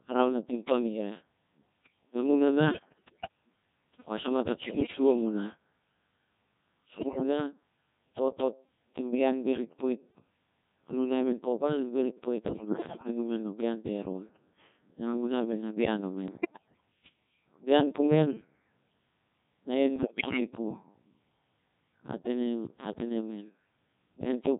raon a tin ton i eh. Men mu na nah koas oma to tsinih, suo munah. Suo munah bo totot tin bean nu nai men popoan bemen birit poit omu meh. Me nu mo bean terun, naa mu nah be men bean omen. Bean pumen, nayen mei pilei puh. Hate- hate nemen, "Mei an tokui